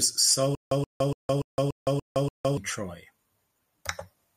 sole Troy.